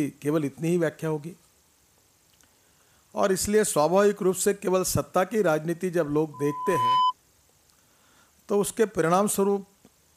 केवल इतनी ही व्याख्या होगी और इसलिए स्वाभाविक रूप से केवल सत्ता की राजनीति जब लोग देखते हैं तो उसके परिणाम स्वरूप